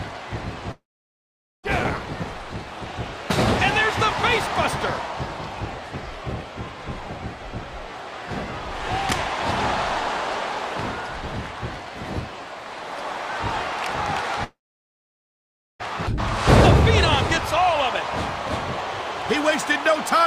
And there's the facebuster. wasted no time going